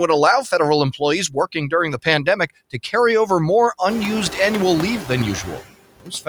would allow federal employees working during the pandemic to carry over more unused annual leave than usual. Most